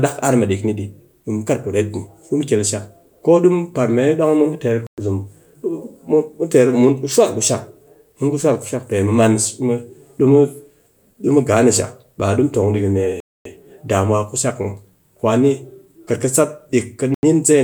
dak ar mɨ ɗik ni dɨ. Ɓe mu kat kuret ni, du mu kel shak, ko du mu par me dang du mu ter kuzum, du mu teer ɓe mun ku shuwar ku shak. Mun ku shuwar ku shak pe mu man du gane shak, ba du mu tong a dikin me damuwa ku shak muw, kwani kat kɨ sat, ɗik, kat nin